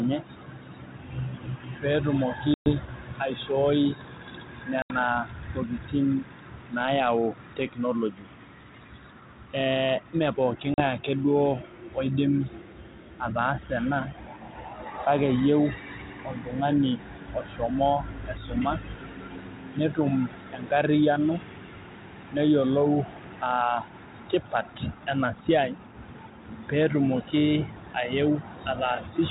lenye. pee etumoki aishoi Nena tokitin naayau technology ime pooki ng'ae ake duoo oidim ataasa ena kake eyieu oltungani oshomo aisuma netum enkariyiano neyiolou aa tipat ena siai pee etumoki ayeu ataasishore